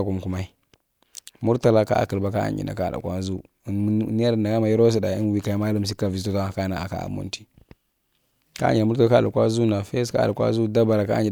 kumkumwa murtala kaa killi kaa njinda kaa lukwar zuu ning naira nigamma yerow tsuda uvwi ka yamaalum si ka vi sula kaa na monti kaa jimorto kaa lukwa zuu da fas kaa lukwa zuu dabbara kaa